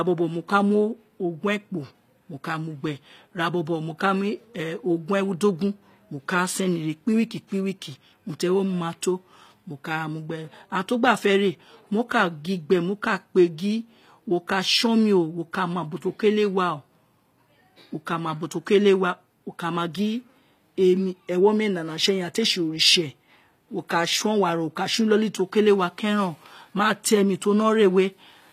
bobo mo kamu ogun ekpo mo ka mugbe e, ira bobo no ka mu ogun erudogun mo ka send re kpi week kpi week urun ewo ma to mo ka mu gbe ira tio gba fe re, mo ka mu gbe ira tio gba, fe re, mo ka gin gbe, mo ka kpe gin wo ka sonmi o, wo ka ma ubo ti wo ke le wa, wo ka ma gin eni, ewoni ee bo si eyin ira te se oritse, o ka son owaro o ka son inoto ti wo kele wa keren ma te mi ti uwo no re we,